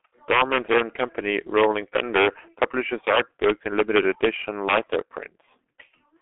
Dorman's own company, Rolling Thunder, publishes art books and limited edition litho prints.